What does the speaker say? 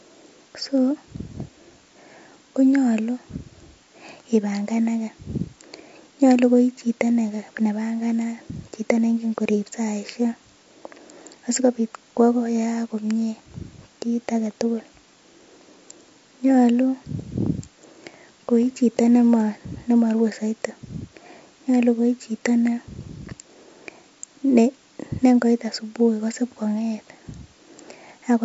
so ko nyolu ibanganake nyolu ko ichito nebanganat chito neingen korib saisiek asikobit koyaak komie kit aketugul nyolu koi chito nemorue soiti, nyolu ko ichito ne ngoit asubuhi kosib kong'et